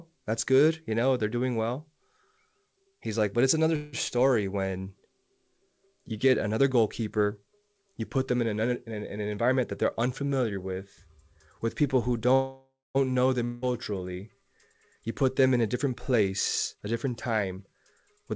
that's good you know they're doing well he's like but it's another story when you get another goalkeeper you put them in an, in an environment that they're unfamiliar with with people who don't know them culturally you put them in a different place, a different time, with